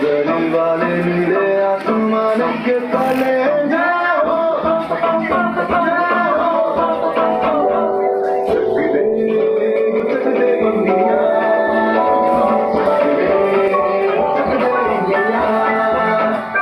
Kazanam Vale Mide Atumanam Ketale